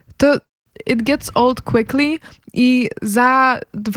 to it gets old quickly i za dwa